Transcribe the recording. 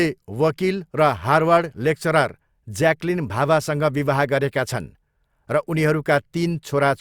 वकिल र Harvard lecturer Jacqueline भाभासँग विवाह गरेका छन्, र उनीहरूका तिन छोराछोरी